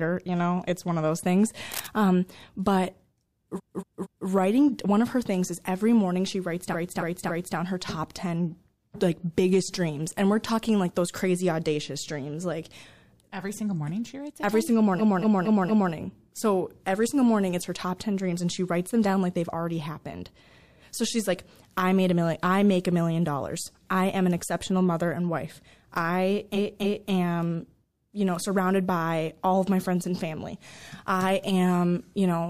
her, you know, it's one of those things. Um, but writing one of her things is every morning she writes down her top 10 like biggest dreams. And we're talking like those crazy audacious dreams, like Every single morning she writes Every down? single morning. So every single morning it's her top 10 dreams and she writes them down like they've already happened. So she's like, I made a million, I make a million dollars. I am an exceptional mother and wife. I am, you know, surrounded by all of my friends and family. I am, you know,